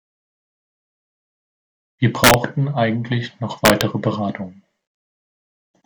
Wir brauchten eigentlich noch weitere Beratungen.